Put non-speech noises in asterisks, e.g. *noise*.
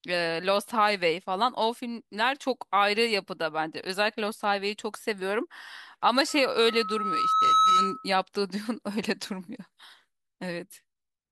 e, Lost Highway falan. O filmler çok ayrı yapıda bence. Özellikle Lost Highway'i çok seviyorum. Ama şey öyle durmuyor işte. Dune yaptığı Dune *laughs* öyle durmuyor. Evet.